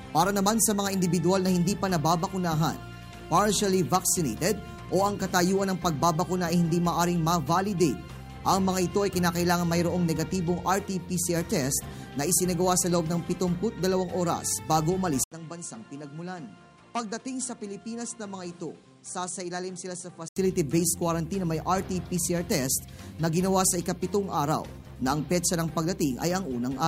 Para naman sa mga individual na hindi pa nababakunahan, partially vaccinated o ang katayuan ng pagbabakuna ay hindi maaring ma-validate, ang mga ito ay kinakailangan mayroong negatibong RT-PCR test na isinagawa sa loob ng 72 oras bago umalis ng bansang pinagmulan. Pagdating sa Pilipinas ng mga ito, sasailalim sila sa facility-based quarantine na may RT-PCR test na ginawa sa ikapitong araw na ang petsa ng pagdating ay ang unang